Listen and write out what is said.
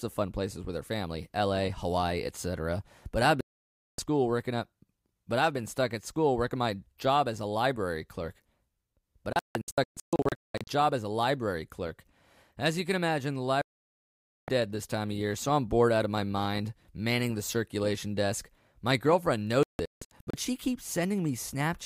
of fun places with her family, LA, Hawaii, etc. But I've been school working up but I've been stuck at school working my job as a library clerk. But I've been stuck at school working my job as a library clerk. As you can imagine, the library dead this time of year, so I'm bored out of my mind, manning the circulation desk. My girlfriend knows this, but she keeps sending me Snapchats